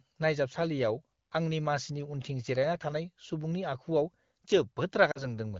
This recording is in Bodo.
नायजाबसालियाव आंनि मासिनि उनथिं जिरायना थानाय सुबुंनि आखुआव जोबोद रागा जोंदोंमोन।